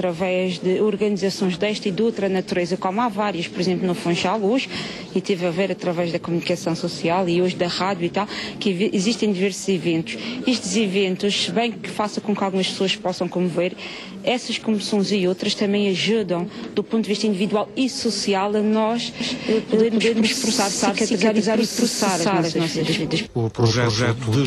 através de organizações desta e de outra natureza, como há várias, por exemplo, no Funchal hoje, e tive a ver através da comunicação social e hoje da rádio e tal, que existem diversos eventos. Estes eventos, bem que faça com que algumas pessoas possam comover, essas comoções e outras também ajudam, do ponto de vista individual e social, a nós eh, podermos processar, cicatrizar e processar as nossas feridas. O projeto